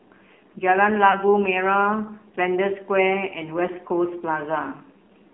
Jalan Labu Merah Flanders Square and West Coast Plaza